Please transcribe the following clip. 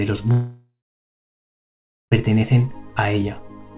de los pertenecen a ella.